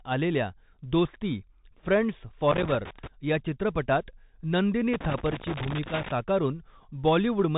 आलेल्या Dosti, friends forever या चित्रपटात नंदिनी थापरची भूमिका साकारून बॉलिवूडमध्ये